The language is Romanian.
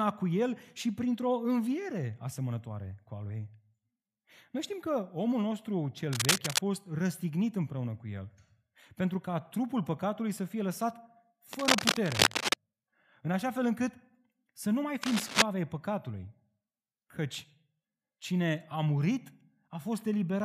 cu El și printr-o înviere asemănătoare cu a Lui. Noi știm că omul nostru cel vechi a fost răstignit împreună cu El, pentru ca trupul păcatului să fie lăsat fără putere, în așa fel încât să nu mai fim sclave ai păcatului, căci cine a murit a fost eliberat